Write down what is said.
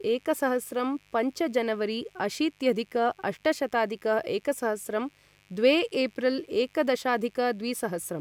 एकसहस्रं पञ्च जानवरी अशीत्यधिक अष्टशताधिक एकसहस्रं द्वे एप्रील एकादशाधिक द्विसहस्रम्